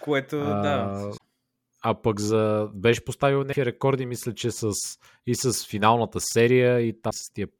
Което, а, да. А пък за... беше поставил някакви рекорди, мисля, че с... и с финалната серия, и там, с тия